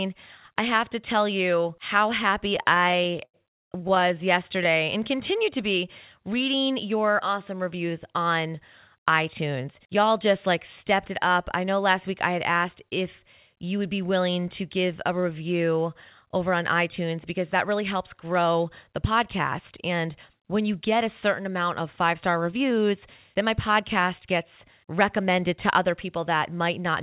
I have to tell you how happy I was yesterday and continue to be reading your awesome reviews on iTunes. Y'all just like stepped it up. I know last week I had asked if you would be willing to give a review over on iTunes because that really helps grow the podcast. And when you get a certain amount of five star reviews, then my podcast gets recommended to other people that might not